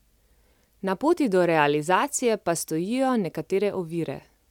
Na poti do realizacije pa stojijo nekatere ovire.